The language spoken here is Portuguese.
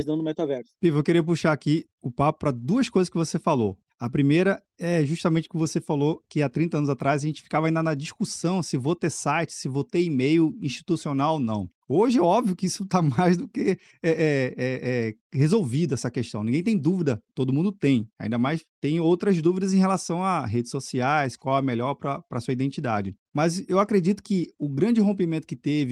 não no metaverso. Pivo, eu queria puxar aqui o papo para duas coisas que você falou. A primeira é justamente o que você falou, que há 30 anos atrás a gente ficava ainda na discussão se vou ter site, se vou ter e-mail institucional ou não. Hoje é óbvio que isso está mais do que é, é, é, é resolvida essa questão. Ninguém tem dúvida, todo mundo tem. Ainda mais tem outras dúvidas em relação a redes sociais, qual é melhor para a sua identidade. Mas eu acredito que o grande rompimento que teve